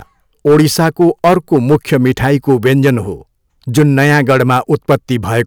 ओडिसाको अर्को मुख्य मिठाईको व्यञ्जन हो, जुन नयाँगढमा उत्पत्ति भएको